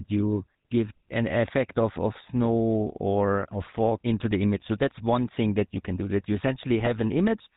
that you give an effect of, of snow or of fog into the image. So that's one thing that you can do that you essentially have an image